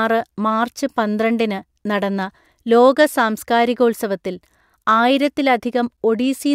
March പന്ത്രണ്ടിന് നടന്ന ലോക സംസ്കാരികോത്സവത്തില്‍ ആയിരത്തിലധികം ഒഡീസി